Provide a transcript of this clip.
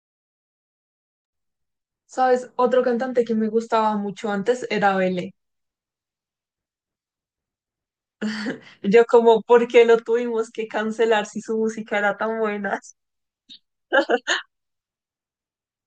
¿Sabes? Otro cantante que me gustaba mucho antes era Belé. Yo como, ¿por qué lo tuvimos que cancelar si su música era tan buena?